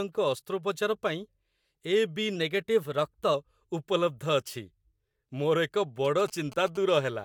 ଅସ୍ତ୍ରୋପଚାର ପାଇଁ A B. Negative ରକ୍ତ ଉପଲବ୍ଧ ଅଛି। ମୋର ଏକ ବଡ଼ ଚିନ୍ତା ଦୂର ହେଲା।